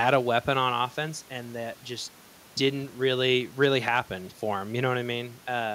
add a weapon on offense, and that just didn't really really happen for them. You know what I mean? Uh,